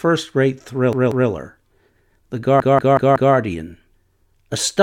first rate thriller. The Guardian.